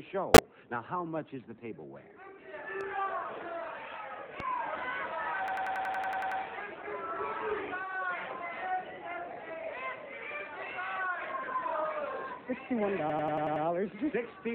show. Now, how much is the tableware? $61.